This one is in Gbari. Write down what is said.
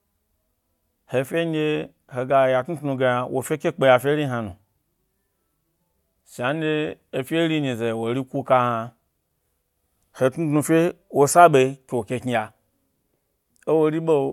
he fye nɗye nɗye hega ya tnu tnu ge yna wo fye ke kpe ya feri hna no, shna nɗye efye ri nyi ze wo ri ku ka hna, he tnu tnu fye, wo sa ɓe, ke wok e kni ya, ewori ɓe,